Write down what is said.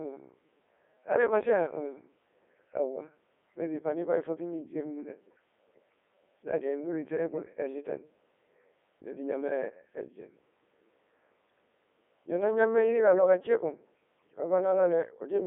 Õõ. Alemaŝaẽ? Õõ. Ahua. Meźiṗaniḃayufoźiñiźien rúmunda. Ñadianimbuɭitẽ eɭiten ñoźiñameeźien. Ñonañameiniġaɭo kaźẽkom, oḃanaɭale